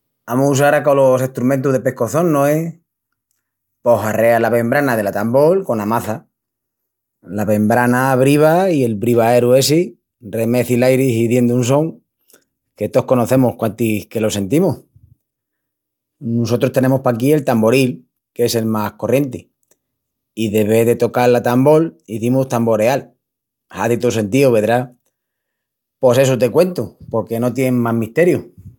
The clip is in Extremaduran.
Amus ara colos estrumentus de pescoçón, no es? Pos harreas la bembrana del atambol cona maça. La bembrana briva i el brivaeru essi remeci l'airi hiziendu un son que tos conocemus quantis que lo sentimus. Nusotrus tenemus paquí el tamboril, qu'es el más corrienti. I de ves de tocal l'atambol izimus tamboreal. Hazi tol sentíu, vedrás? Pos essu te cuentu porque no tien más misteriu.